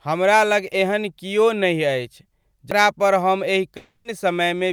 हमरा लग एहन कियो नहि अछि जकरा पर हम एहि समयमे